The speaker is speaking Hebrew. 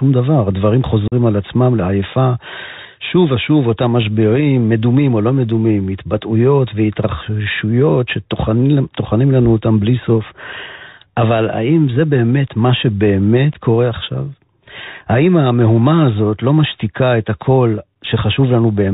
שום דבר. הדברים חוזרים על עצמם לעייפה. שוב ושוב אותם משברים, מדומים או לא מדומים, התבטאויות והתרחשויות שטוחנים לנו אותם בלי סוף. אבל האם זה באמת מה שבאמת קורה עכשיו? האם המהומה הזאת לא משתיקה את הקול שחשוב לנו באמת